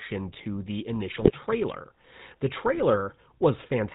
to the initial trailer. The trailer was